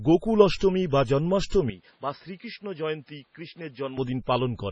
গোকুল অষ্টমী বা জন্মাষ্টমী বা শ্রী কৃষ্ণ জয়ন্তী কৃষ্ণের জন্মদিন পালন করে।